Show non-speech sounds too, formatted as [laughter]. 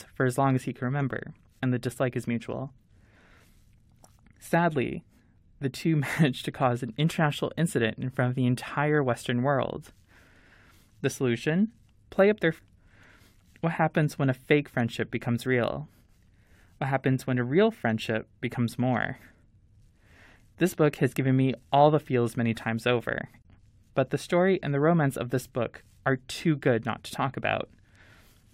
for as long as he can remember, and the dislike is mutual. Sadly, the two [laughs] managed to cause an international incident in front of the entire Western world. The solution? Play up their What happens when a fake friendship becomes real? what happens when a real friendship becomes more. This book has given me all the feels many times over, but the story and the romance of this book are too good not to talk about.